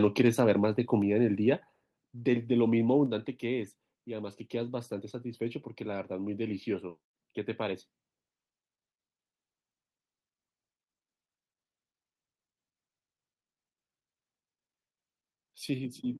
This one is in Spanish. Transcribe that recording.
no quieres saber más de comida en el día, de, de lo mismo abundante que es. Y además que quedas bastante satisfecho porque la verdad es muy delicioso. ¿Qué te parece? Sí, sí,